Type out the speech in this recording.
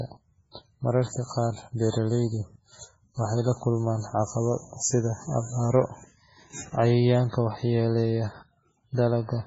Mararka qaar, beeraleydu waxay la kulmaan caqabado sida abaaro, cayayaanka waxyeelleeya dalagga